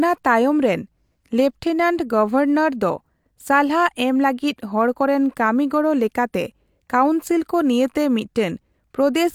ᱛᱟᱭᱚᱢ ᱨᱮᱱ, lieutenant governor ᱫᱚ ᱥᱟᱞᱦᱟ ᱮᱢ ᱞᱟᱹᱜᱤᱫ ᱦᱚᱲᱠᱚᱨᱮᱱ ᱠᱟᱢᱤ ᱜᱚᱲᱚ ᱞᱮᱠᱟᱛᱮ ᱠᱟᱣᱩᱱᱥᱤᱞᱠᱚ ᱱᱤᱭᱟᱹᱛᱮ ᱢᱤᱫᱴᱟᱝ ᱯᱨᱚᱫᱮᱥ